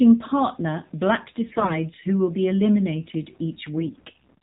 partner, Black decides who will be eliminated each week.